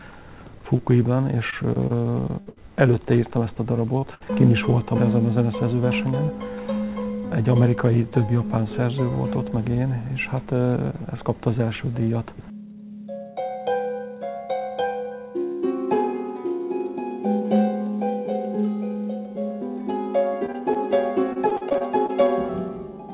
Fukuiban, és előtte írtam ezt a darabot. Kin is voltam ezen a zeneszerző versenyen. Egy amerikai, több japán szerző volt ott, meg én, és hát ez kapta az első díjat.